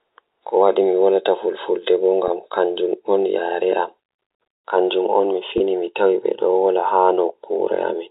sabu ko ɗum hoore mi, ngoo hiɓɓe e waɗude laamɗe e jaangol ngal.